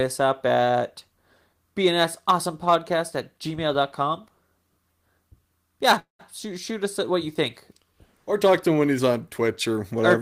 us up at bnsawesomepodcast at gmail.com yeah shoot, shoot us what you think or talk to him when he's on twitch or whatever